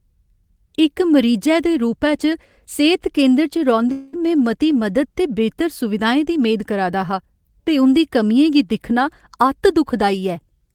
इक मरीजै दे रूपै च, सेह्त केंदर च रौंह्दे में मती मदद ते बेहतर सुविधाएं दी मेद करा दा हा, ते उं'दी कमियें गी दिक्खना अत्त दुखदाई ऐ।